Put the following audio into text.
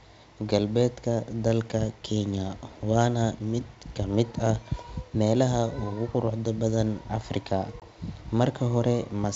galbeedka dalka Kenya, waana mid ka mid ah meelaha ugu quruxda badan Afrika. Marka hore,